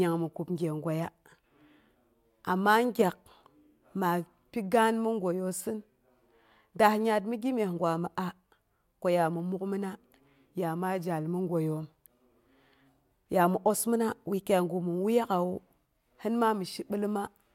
n'yang mi kub gye goiya. Amma gyak ma pi gaan mi goiyosin daak yaat migi myesgira mi aa ko yami mukmina, ya ma zhall mi goiyom. Ya mi osmina wukyaigu min wukai a wu hin ma mi shibiloma,